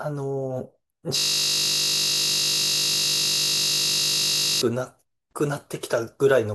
あの、自くなくなってきたぐらいの